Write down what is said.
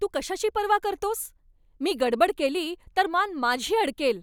तू कशाची पर्वा करतोस? मी गडबड केली तर मान माझी अडकेल.